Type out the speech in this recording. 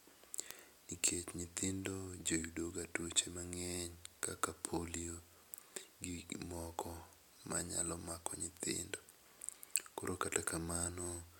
Nikech nyithindo jo yudo ga tuoche mangeny kaka polio gi moko ma nyalo mako nyithindo. Koro kata kamano